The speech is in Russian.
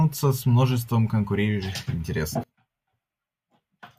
с множеством конкурирующих интересов.